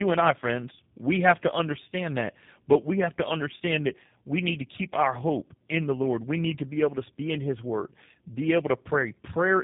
and I, friends. We have to understand that. But we have to understand that we need to keep our hope in the Lord. We need to be able to be in His Word, be able to pray. Prayer